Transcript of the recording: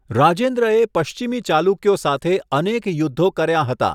રાજેન્દ્રએ પશ્ચિમી ચાલુક્યો સાથે અનેક યુદ્ધો કર્યા હતા.